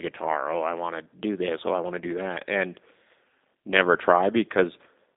guitar oh i want to do this oh i want to do that and never try because